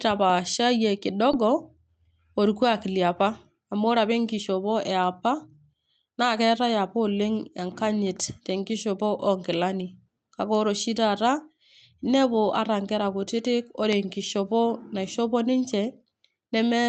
neitapaashayie kidogo orkuak le opa . Amu ore opa enkishopo e opa naa keatai opa enkanyit tenkishopo oo nkilani. Kale ore oshi taata, inepu ata inkera kutiti ninepu ore enkishopo naishopo ninche, neata